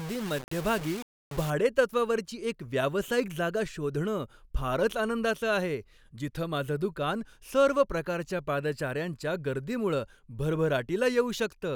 अगदी मध्यभागी भाडेतत्त्वावरची एक व्यावसायिक जागा शोधणं फारच आनंदाचं आहे, जिथं माझं दुकान सर्व प्रकारच्या पादचाऱ्यांच्या गर्दीमुळं भरभराटीला येऊ शकतं.